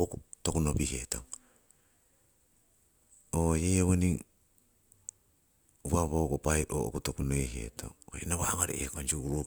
ho'ku toku nopihetong, ho yewoning noi pai pau o'ku toku neiheton. Nawangori manni sukuruki